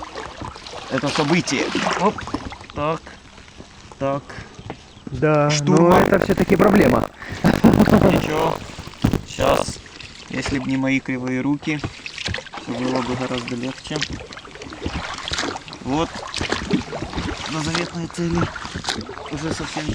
это событие. Оп, так. Так. Да, Штурман. но это все-таки проблема. Ничего. Сейчас, если бы не мои кривые руки, все было бы гораздо легче. Вот, на заветной цели уже совсем